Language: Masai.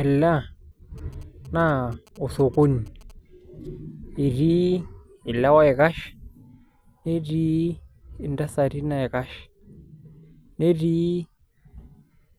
ena naa osokoni, etii ilewa oikash netii ntasati naikash, netii